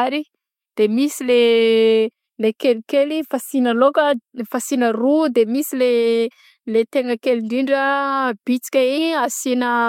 vary de misy le kelikely fasigna laoka fasigne loaka fasigna ro de misy le tegna kely indrindra bitsika igny asina